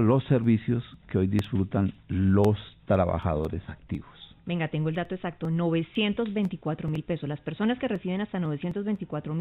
los servicios que hoy disfrutan los trabajadores activos. Venga, tengo el dato exacto, 924 mil pesos. Las personas que reciben hasta 924